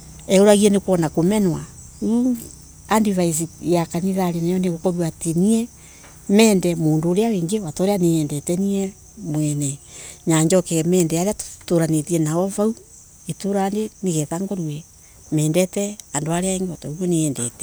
Erugia nikwora kumenwa. Riu advice ya kanithari nihukorwo nie niende mundu unawingi atauria niendetew nie mwone. Na njoke mende ana tuturaniritie nao vau iturari nigetha ngorwe mendete andu aria engiotauna niendete.